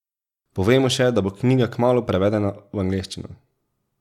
Povejmo še, da bo knjiga kmalu prevedena v angleščino.